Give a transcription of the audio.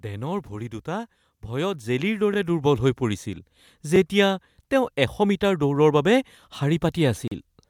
ডেনৰ ভৰি দুটা ভয়ত জেলিৰ দৰে দুৰ্বল হৈ পৰিছিল যেতিয়া তেওঁ ১০০ মিটাৰ দৌৰৰ বাবে শাৰী পাতি আছিল